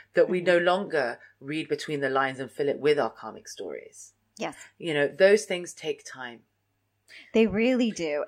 that we mm-hmm. no longer read between the lines and fill it with our karmic stories. Yes. You know, those things take time. They really do.